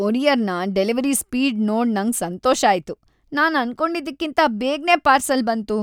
ಕೊರಿಯರ್ನ delivery speed ನೋಡ್ ನಂಗ್ ಸಂತೋಷ ಆಯ್ತು. ನಾನ್ ಅನ್ಕೊಂಡಿದ್ಕಿಂತ ಬೇಗನೆ ಪಾರ್ಸಲ್ ಬಂತು